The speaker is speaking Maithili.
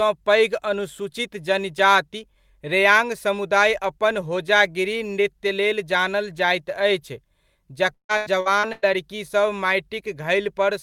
पैघ अनुसूचित जनजाति, रेआङ्ग समुदाय अपन होजागिरी नृत्यलेल जानल जाइत अछि, जकरा जवान लड़िकीसभ माटिक घैलपर